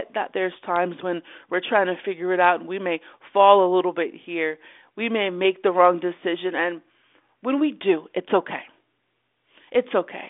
that there's times when we're trying to figure it out and we may fall a little bit here we may make the wrong decision and when we do it's okay it's okay